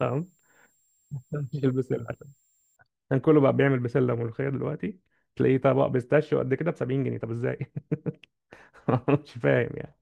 تمام مش البسله مم. عشان يعني كله بقى بيعمل بسله ملوخيه دلوقتي تلاقيه طبق بيستاشيو قد كده ب 70 جنيه طب ازاي مش فاهم يعني